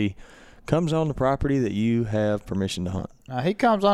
he comes on the property that you have permission to hunt. Now, he comes under